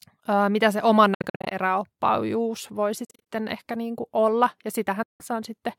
ö, mitä se oman näköinen eräoppaujuus voisi sitten ehkä niin kuin olla. Ja sitähän tässä on sitten